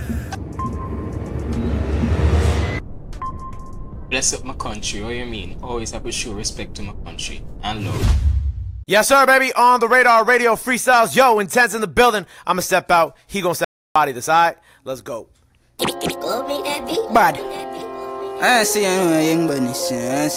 bless up my country. What you mean? Always have to show respect to my country and love. Yes, sir, baby. On the radar, radio freestyles. Yo, Intence in the building. I'ma step out. He gonna step body this. All right, let's go. Bad. I see I'm a young bunnies. I see